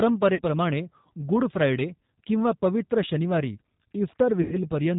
परंपरेप्रमाणे, good Friday किंवा पवित्र शनिवारी इस्टर व्हिजिलपर्यंत